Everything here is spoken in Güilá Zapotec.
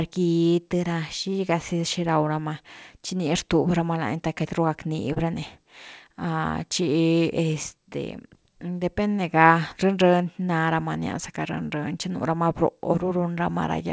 bargidy th ra xiga zy xi raw rama, chi ni rtuby rama lá rana the queity ru gack nib rani chi este depende ga rïny-rïny nárama rnia zacka rïny-rïny nú rama rboh ru rama ra